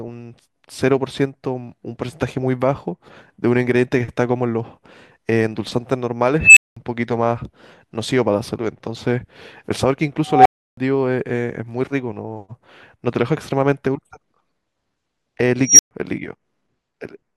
un 0%, un un porcentaje muy bajo de un ingrediente que está como en los eh, endulzantes normales, un poquito más nocivo para la salud. Entonces, el sabor que incluso batido es, es- es muy rico, no, no te lo deja extremadamente dulce, es es líquido el-